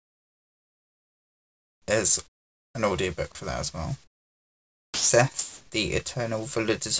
there's an audiobook for that as well. Seth, The Eternal Validity